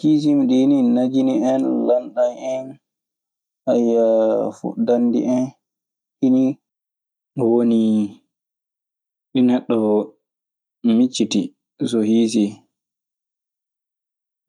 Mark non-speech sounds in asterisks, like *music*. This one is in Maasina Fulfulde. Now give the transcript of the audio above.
Kusin de ni, majini hen ,landam hen. *hesitation* nanndi hen woni ɗi neɗɗo miccitii so hiisii.